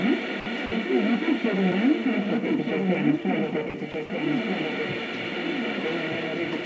seçim neticeleri hukuk yerinden hareket edeceklerini söyledi.